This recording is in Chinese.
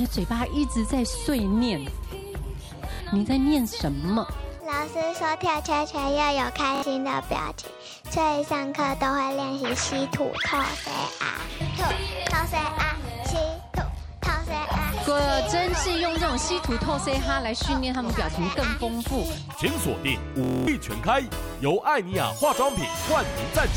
的嘴巴一直在碎念，你在念什么？老师说跳圈圈要有开心的表情，所以上课都会练习吸吐吐 C 啊，吐吐 C 啊，稀土吐塞啊。果真是用这种吸吐透 C 哈来训练他们表情更丰富。请锁定五力全开，由艾尼亚化妆品冠名赞助。